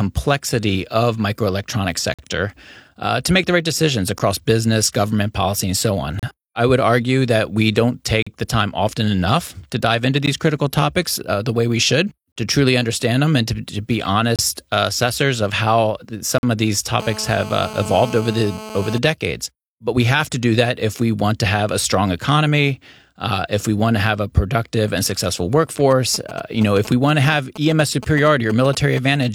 complexity of microelectronics sector uh, to make the right decisions across business, government, policy, and so on? I would argue that we don't take the time often enough to dive into these critical topics uh, the way we should to truly understand them and to, to be honest uh, assessors of how some of these topics have uh, evolved over the over the decades. But we have to do that if we want to have a strong economy, uh, if we want to have a productive and successful workforce, uh, you know, if we want to have EMS superiority or military advantage